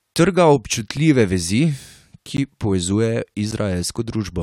Trga občutljive vezi, ki povezujejo izraelsko družbo.